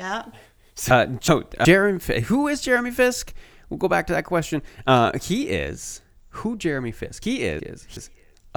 Yeah. So, uh, Jeremy, who is Jeremy Fisk? We'll go back to that question. Uh, he is who Jeremy Fisk is. He is